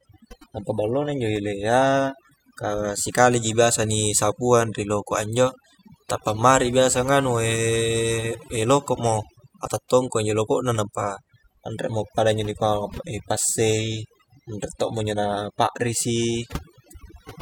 nampa ballo na injo ilea, ka sikali ji biasa ni sapuang ri loko a injo tappa mari biasa nganu loko' mo, a ta'tongko injo loko'na nampa anre mo pada injo nikua passei, anre to'mo injo na pakrisi